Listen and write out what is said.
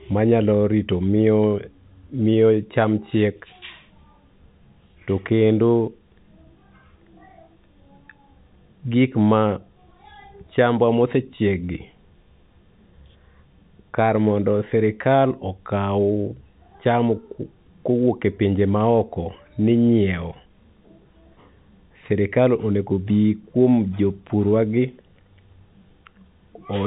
manyalo rito, miyo, miyo cham chiek. To kendo, gik ma, chambwa mosechiekgi, kar mondo sirkal okaw cham kowuok e pinje maoko ni nyiewo, sirkal onego bi kuom jopurwagi,